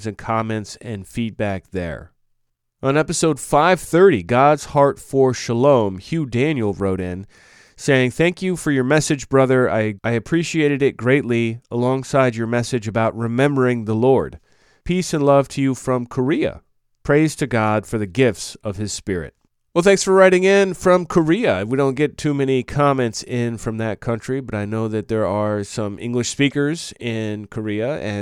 and comments and feedback there. On episode 530, God's Heart for Shalom, Hugh Daniel wrote in saying, Thank you for your message, brother. I, I appreciated it greatly alongside your message about remembering the Lord. Peace and love to you from Korea. Praise to God for the gifts of His Spirit. Well, thanks for writing in from Korea. We don't get too many comments in from that country, but I know that there are some English speakers in Korea and